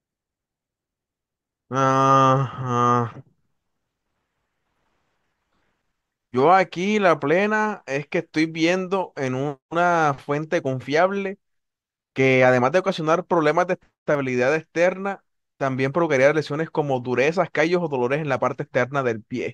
Ah, ah. Yo aquí la plena es que estoy viendo en un- una fuente confiable que además de ocasionar problemas de estabilidad externa, también provocaría lesiones como durezas, callos o dolores en la parte externa del pie.